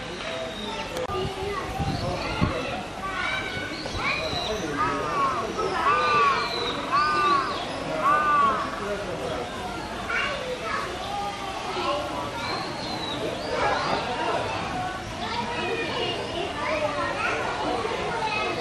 Thank you.